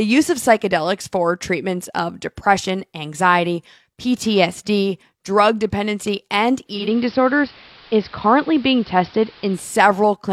use of psychedelics for treatments of depression, anxiety, PTSD, drug dependency, and eating disorders is currently being tested in several